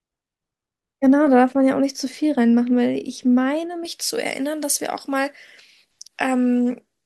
Genau, da darf man ja auch nicht zu viel reinmachen, weil ich meine mich zu erinnern, dass wir auch mal ähm,